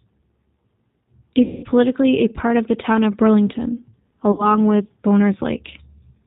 It politically a part of the town of Burlington, along with Bohners Lake.